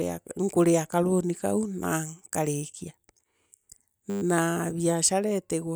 ukurea kaloan kau na nkariikiono. Naa biashara itigwe